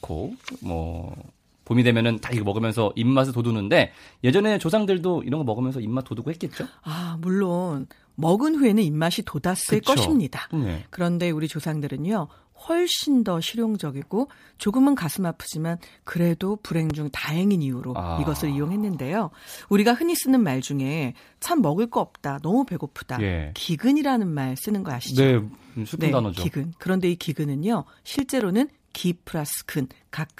좋고 뭐 봄이 되면은 다 이거 먹으면서 입맛을 돋우는데 예전에 조상들도 이런 거 먹으면서 입맛 돋우고 했겠죠? 아 물론 먹은 후에는 입맛이 돋았을 그쵸. 것입니다. 네. 그런데 우리 조상들은요 훨씬 더 실용적이고 조금은 가슴 아프지만 그래도 불행 중 다행인 이유로 아. 이것을 이용했는데요. 우리가 흔히 쓰는 말 중에 참 먹을 거 없다, 너무 배고프다, 예. 기근이라는 말 쓰는 거 아시죠? 네, 음, 슬픈 네, 단어죠. 기근. 그런데 이 기근은요, 실제로는 기 플러스 큰 각각